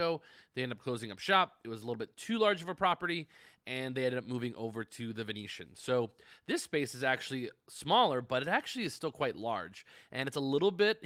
ago, they ended up closing up shop. It was a little bit too large of a property, and they ended up moving over to the Venetian. So this space is actually smaller, but it actually is still quite large, and it's a little bit